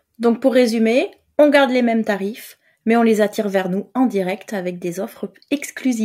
Donc pour résumer, on garde les mêmes tarifs, mais on les attire vers nous en direct avec des offres exclusives.